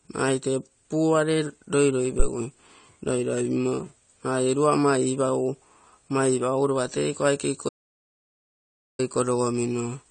nagai tee puare loi-loipegui, loiloipimo nagaiee ua ama ipagugo ropa tee iko aike iko iko logomino